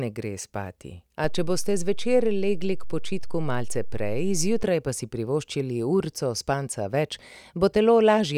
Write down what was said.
ne gre spati, a če boste zvečer legli k počitku malce prej, zjutraj pa si privoščili urico spanca več, bo telo lažje